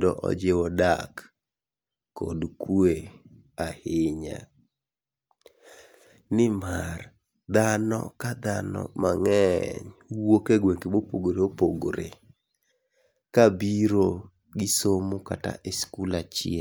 nikech ojiwo dak kod kue ahinya ni mar dhano mang'eny wuok e gwenge mopogore opogore kabiro gisomo kata e skul achiel